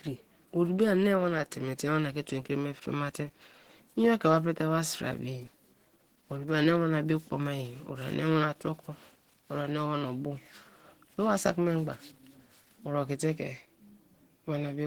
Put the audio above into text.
kri ori be ani wana teme te wana piki le kri ori be ani wana teme te wa na ke tomkri me fri mate inyo ke wa prike wa sra be-e; ori be ani wana biokpo ma ye; ori ani wana troko, ori ni wana o buju, o wa sak memgba ori ki te ke wana